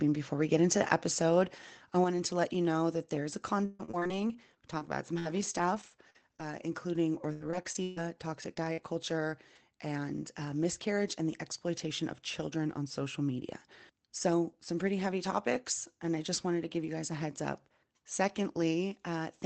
before we get into the episode. I wanted to let you know that there's a content warning. We talk about some heavy stuff, uh, including orthorexia, toxic diet culture, and uh, miscarriage and the exploitation of children on social media. So, some pretty heavy topics, and I just wanted to give you guys a heads up. Secondly, uh,